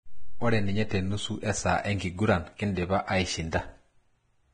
Ore ninye tenusu esaa enkiguran kindipa aishinda